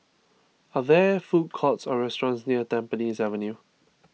are there food courts or restaurants near Tampines Avenue